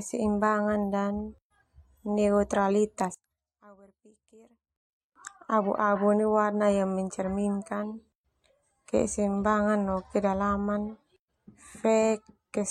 keseimbangan dan neutralitas. Au berpikir abu-abu warna yang mencerminkan keseimbangan no kedalaman feek